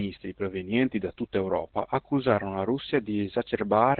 ministri provenienti da tutta Europa accusarono la Russia di esacerbare